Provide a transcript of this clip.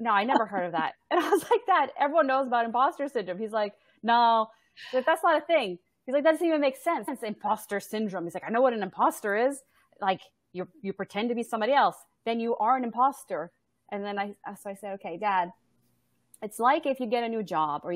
no, I never heard of that. And I was like, Dad, everyone knows about imposter syndrome. He's like, no, that's not a thing. He's like, that doesn't even make sense. sense? Imposter syndrome. He's like, I know what an imposter is. Like, you you pretend to be somebody else then you are an imposter and then i so i said okay dad it's like if you get a new job or you